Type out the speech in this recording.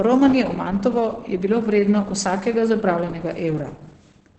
Romanje v Mantovo je bilo vredno vsakega zapravljenega evra.